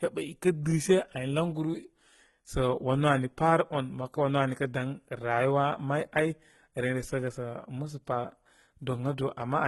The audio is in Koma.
heɓə i kə' dɨ she. Ay laŋguru sə' waru āni pā rə on, mə wakə wana ani kə daŋ, rayuwa may āy ren resəgə sə' musə pa, doŋado. Ama